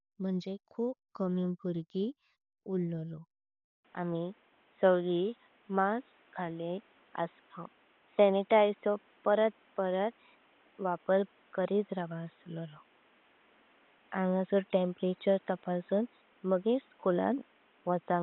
खूप कमी भुर्गी उरलो आमी सगली मास्क घालून। असलो सॅनिटायझर चो वापर करत रावो आनी। आगाचो तापमान तापसून मगे स्कूल जाण बसंक